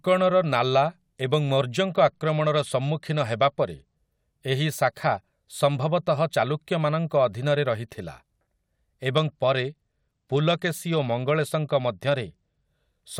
କୋଙ୍କଣର ନାଲା ଏବଂ ମୌର୍ଯ୍ୟଙ୍କ ଆକ୍ରମଣର ସମ୍ମୁଖୀନ ହେବା ପରେ ଏହି ଶାଖା ସମ୍ଭବତଃ ଚାଲୁକ୍ୟମାନଙ୍କ ଅଧୀନରେ ରହିଥିଲା, ଏବଂ ପରେ ପୁଲକେଶି ଓ ମଙ୍ଗଳେଶଙ୍କ ମଧ୍ୟରେ